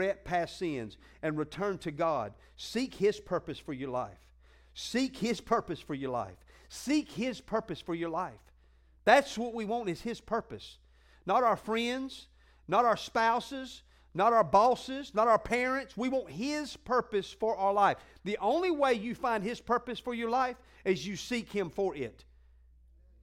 past sins, and return to God. Seek His purpose for your life. Seek His purpose for your life. Seek His purpose for your life. That's what we want is His purpose. Not our friends, not our spouses, not our bosses, not our parents. We want His purpose for our life. The only way you find His purpose for your life is you seek Him for it.